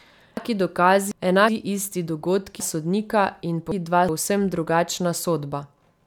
Enaki dokazi, isti dogodki, dva sodnika in povsem drugačna sodba.